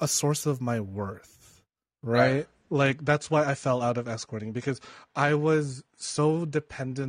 a source of my worth, right? right. Like that's why I fell out of escorting because I was so dependent